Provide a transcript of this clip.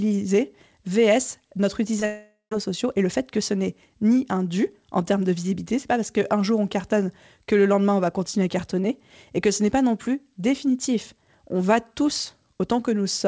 VS, notre utilisation réseaux sociaux et le fait que ce n'est ni un dû en termes de visibilité, c'est pas parce qu'un jour on cartonne que le lendemain on va continuer à cartonner, et que ce n'est pas non plus définitif. On va tous, autant que nous sommes,